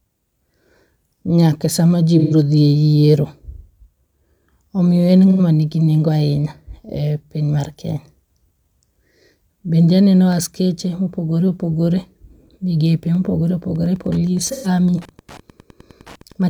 nyake sama ji bro dhi e yiero. Omiyo en ng'ama nigi nengo ahinya e piny mar Kenya. Bende aneno askeche mopogore opogore, migepe mopogore opogore polis ami